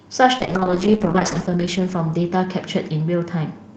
such technology provides information from data captured in real time